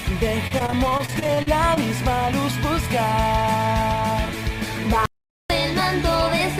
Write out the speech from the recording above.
de la misma luz buscar. Bajo del manto de